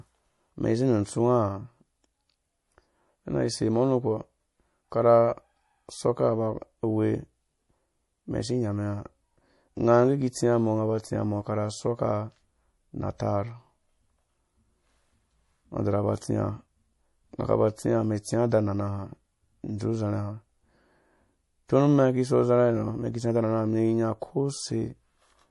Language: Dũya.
man zi nu. stu nga? Mɛn na sei mɔ nukɔ akarha sɔkka ba weh mɛn si nyamen nga nga ngu ki tsiwa mɔ nga ba tsiya mɔ akrha sokka na tarrh, nga dorrha ba tsia nga ka ba tsia mɛn tsi ada nana ha ndzur zerha tun mɛn ki so zerha mɛ mɛki so zɛrha mi nya ko se